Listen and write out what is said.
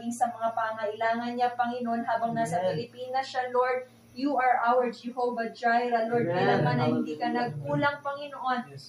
sa mga pangailangan niya, Panginoon, habang Amen. nasa Pilipinas siya, Lord, You are our Jehovah Jireh, Lord. Amen. Kailangan na hindi ka nagkulang, Panginoon, yes.